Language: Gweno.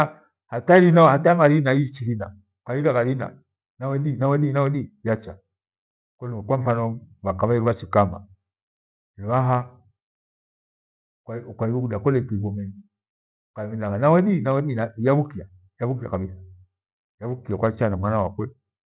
hata lino ata mali nahiichihida kwahitho valina nawedi nawedi nawedi yacha. Kolue kwa mfano wakaweiva sukama, luwahaa kwai- kwailihuda kwele kingomenyi ukathina nawedi nawedi na- na yavukia yavukia kabitha. Yavukia kwaicha na mwana wakwe